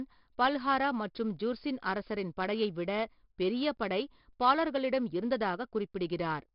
பல்ஹாரா மற்றும் ஜுர்ஸின் அரசரின் படையைவிட பெரிய படை பாலர்களிடம் இருந்ததாகக் குறிப்பிடுகிறார்.